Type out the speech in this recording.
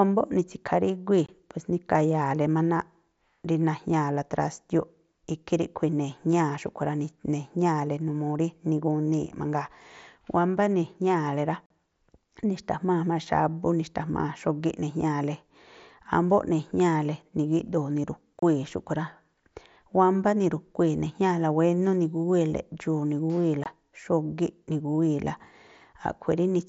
Wámbóꞌ ni̱tsi̱kha̱ríguíi̱, pues nikaya̱a̱le má náa̱ꞌ rí na̱jñáa̱la trástiúꞌ, ikhí ríꞌkhui̱ ne̱jñáa̱ xúꞌkhui̱ rá, ne̱jñáa̱le numuu rí nigunii̱ꞌ mangaa. Wámbá ne̱jñáa̱le ra, ni̱xta̱jmáa̱ jma̱a xábú ni̱xta̱jmáa̱ xógíꞌ ne̱jñáa̱le, ámbóꞌ ne̱jñáa̱le, ni̱gíꞌdu̱u̱ ni̱ru̱kuii̱ xúꞌkhui̱ rá. Wámbá ni̱ru̱kuii̱, ne̱jñáa̱la wénú, ni̱gúwíi̱la eꞌdxuu̱ ni̱gúwíi̱la, xógíꞌ ni̱gúwíi̱la, a̱ꞌkhui̱ rí